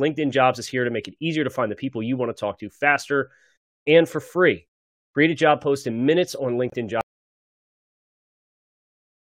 LinkedIn Jobs is here to make it easier to find the people you want to talk to faster and for free. Create a job post in minutes on LinkedIn Jobs